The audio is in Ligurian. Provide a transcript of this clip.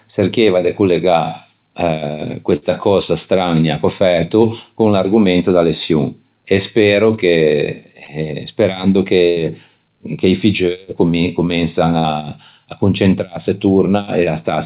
çerchieiva de collegâ eh questa cösa strania ch'ò fæto con l'argomento da leçion e spero che eh sperando che che i figgeu comensan à concentrase torna e à stâ à